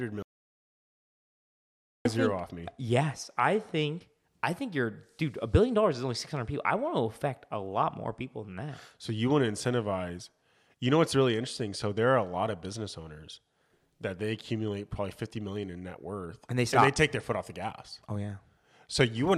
million a zero think, off me. Yes, I think I think you're, dude, a billion dollars is only 600 people. I want to affect a lot more people than that. So you want to incentivize. You know what's really interesting? So there are a lot of business owners that they accumulate probably 50 million in net worth and they stop. And they take their foot off the gas. Oh yeah. So you want